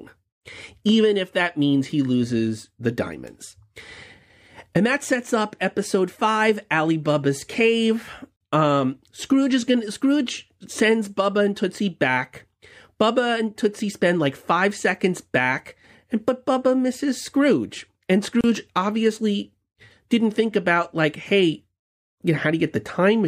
even if that means he loses the diamonds. And that sets up episode five, Ali Bubba's Cave. Um, Scrooge is gonna Scrooge sends Bubba and Tootsie back. Bubba and Tootsie spend like five seconds back, and but Bubba misses Scrooge. And Scrooge obviously didn't think about like, hey, you know, how to get the time